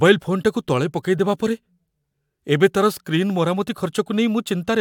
mobile ଫୋନ୍‌ଟାକୁ ତଳେ ପକାଇଦେବା ପରେ, ଏବେ ତା'ର ସ୍କ୍ରିନ୍ ମରାମତି ଖର୍ଚ୍ଚକୁ ନେଇ ମୁଁ ଚିନ୍ତାରେ